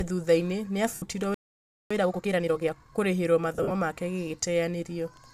thutha-inĩ nĩabutirwo wĩra gũkũ kĩranĩro gĩa kũrĩhĩrwo mathomo make gĩgĩteyanĩrio